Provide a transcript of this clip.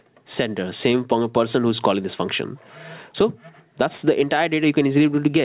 sender same person who's calling this function so that's the entire data you can easily be able to get